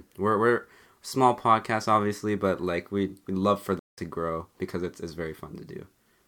We're we're small podcast obviously, but like we we love for to grow because it's it's very fun to do.